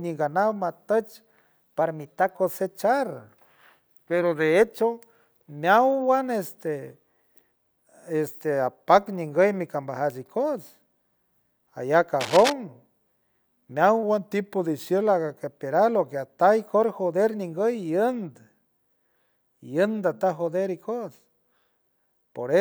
mi ganado matuch para mi ta cocechar pero de echo maowan este esta apak nguy ni cambajat ikoots aya cajón meowan tipo de shielaga que ateral o que atay cor joder ngoy yum tajoder ikoots por